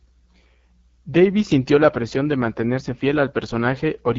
Davies sintió la presión de mantenerse fiel al personaje